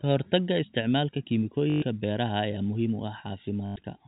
Ka hortagga isticmaalka kiimikooyinka beeraha ayaa muhiim u ah caafimaadka.